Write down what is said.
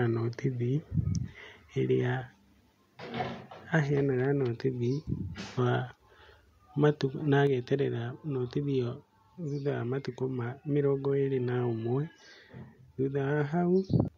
nũtithi, ĩrĩa aheanaga nũtithi wa matũkũ na ageterera nũtithi ĩyo thutha wa matukũ mĩrongo ĩrĩ na ũmwe. Thutha wa hau